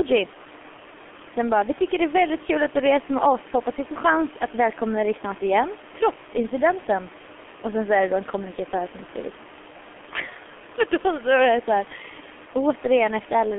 emoji. Sen bara, vi tycker det är väldigt kul att du reser med oss, hoppas vi får chans att välkomna dig snart igen, trots incidenten. Och sen så är det då en kommunikatör som har skrivit. För då står det så här, återigen efter alla